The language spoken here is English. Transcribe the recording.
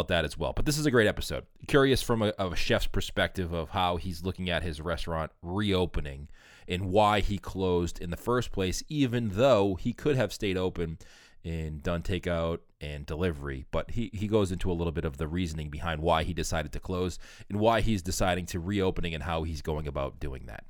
that as well. But this is a great episode. Curious from a, a chef's perspective of how he's looking at his restaurant reopening and why he closed in the first place, even though he could have stayed open and done takeout and delivery. But he, he goes into a little bit of the reasoning behind why he decided to close and why he's deciding to reopening and how he's going about doing that